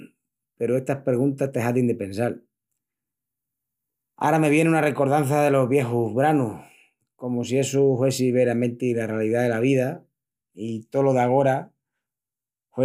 peru estas perguntas te hazin de pensal. Ara me vien una recordança delos viejus branus, comu si essu huessi veramenti la ralidá dela vida i tolo d'agora